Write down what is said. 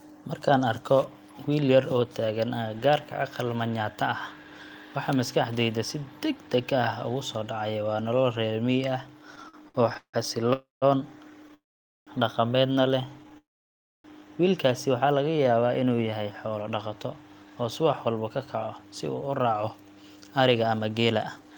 Marka aan arko wiil yar oo taagan agagaarka aqal Manyatta ah, waxa maskaxdayda si degdeg ah ugu soo dhacaya waa nolol reer miyi ah oo xasiloon, dhaqameedna leh. Wiilkaas waxaa laga yaabaa inuu yahay xoolo dhaqato, oo subax walba ka kaco si uu u raaco adhiga ama geela,